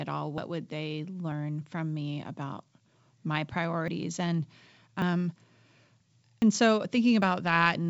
at all, what would they learn from me about my priorities? And, um, and so thinking about that